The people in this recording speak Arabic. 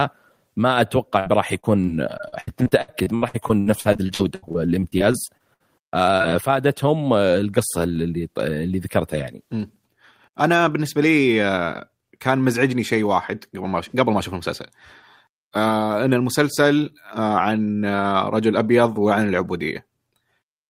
ما اتوقع راح يكون حتى متاكد ما راح يكون بنفس هذه الجوده والامتياز آه، فادتهم آه، القصه اللي اللي ذكرتها يعني انا بالنسبه لي آه، كان مزعجني شيء واحد قبل ما قبل ما اشوف المسلسل ان المسلسل عن رجل ابيض وعن العبوديه